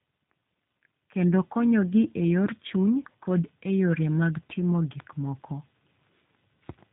Kendo konyogi e yor chuny kod e yore mag timo gik moko.